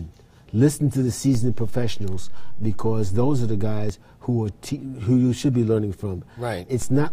Listen to the seasoned professionals because those are the guys who are te- who you should be learning from. Right. It's not